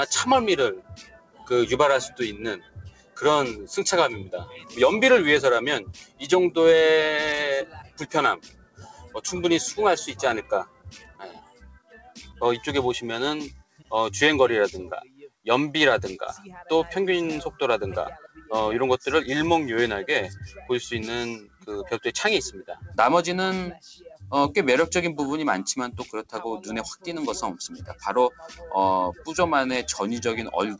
차멀미를그 유발할 수도 있는 그런 승차감입니다. 연비를 위해서라면 이 정도의 불편함 어, 충분히 수긍할 수 있지 않을까. 예. 어, 이쪽에 보시면은 어, 주행거리라든가 연비라든가 또 평균 속도라든가 어, 이런 것들을 일목요연하게 볼 수 있는 그 별도의 창이 있습니다. 나머지는 어, 꽤 매력적인 부분이 많지만 또 그렇다고 눈에 확 띄는 것은 없습니다. 바로 어, 뿌조만의 전위적인 얼굴